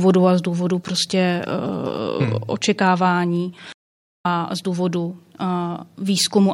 důvodů a z důvodu prostě uh, hmm. očekávání a z důvodu uh, výzkumu